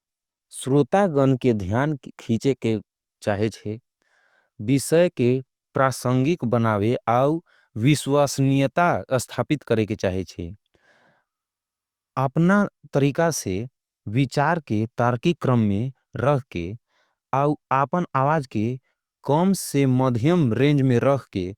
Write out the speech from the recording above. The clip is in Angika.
स्रोतागन के ध्यान खीचे के चाहेचे, विशय के प्रासंगिक बनावे आउ विश्वासनियता अस्थापित करेके चाहेचे। अपना तरीका से विचार के तारकी क्रम में रखके आपन आवाज के कॉम से मध्यम रेंज में रखके